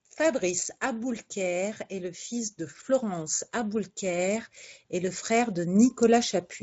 Fabrice Aboulker est le fils de Florence Aboulker, et le frère de Nicolas Chapuis.